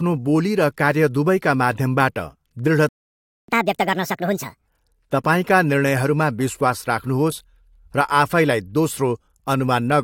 बोली र कार्य दुवैका माध्यमबाट दृढता व्यक्त गर्न सक्नुहुन्छ, तपाईँका निर्णयहरूमा विश्वास राख्नुहोस् र आफैलाई दोस्रो, अनुमान